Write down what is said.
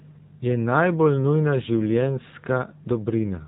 Je najbolj nujna življenjska dobrina.